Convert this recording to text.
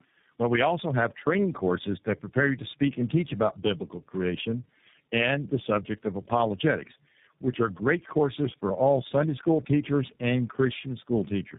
Well, we also have training courses that prepare you to speak and teach about biblical creation, and the subject of apologetics, which are great courses for all Sunday school teachers and Christian school teachers.